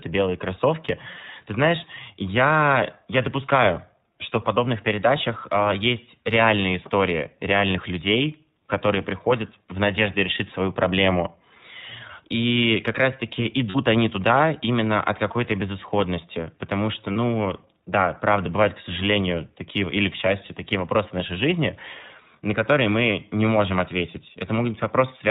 это белые кроссовки. Ты знаешь, я, я допускаю, что в подобных передачах э, есть реальные истории реальных людей, которые приходят в надежде решить свою проблему. И как раз-таки идут они туда именно от какой-то безысходности, потому что, ну, да, правда, бывают, к сожалению, такие, или к счастью, такие вопросы в нашей жизни, на которые мы не можем ответить. Это могут быть вопросы,